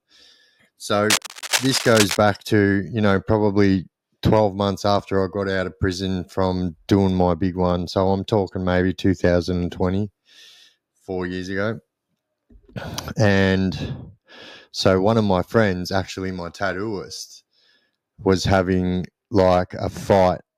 So, this goes back to, you know, probably 12 months after I got out of prison from doing my big one. So, I'm talking maybe 2020, four years ago. And so, one of my friends, actually my tattooist, was having like a fight